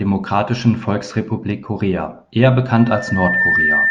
Demokratischen Volksrepublik Korea, eher bekannt als Nordkorea.